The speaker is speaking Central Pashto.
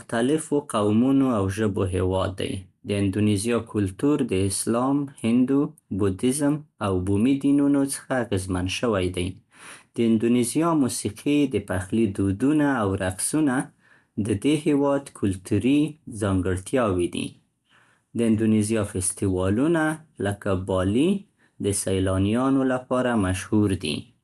مختلفو قومونو او ژبو هېواد دی. د اندونیزیا کلتور د اسلام، هندو، بودیزم او بومي دینونو څخه اغیزمن شوی دی. د اندونیزیا موسیقي، د پخلي دودونه او رقصونه د دې هېواد کلتوري ځانګړتیاوې دي. د اندونیزیا فستیوالونه لکه بالي د سیلانیانو لپاره مشهور دي.